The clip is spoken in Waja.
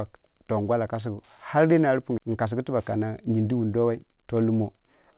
to ngwalla kasgu ar reni ar punge nakasigu tibbag a yindi wunduwoo wai tu lummo